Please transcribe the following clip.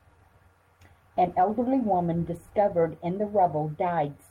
An elderly woman discovered in the rubble died